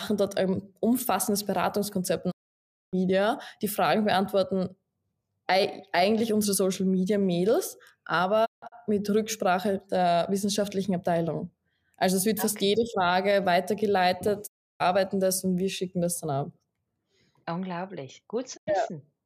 dort ein umfassendes Beratungskonzept und Media. Die Fragen beantworten eigentlich unsere Social Media Mädels, aber mit Rücksprache der wissenschaftlichen Abteilung. Also es wird okay. fast jede Frage weitergeleitet, bearbeiten das und wir schicken das dann ab. Unglaublich. Gut zu wissen.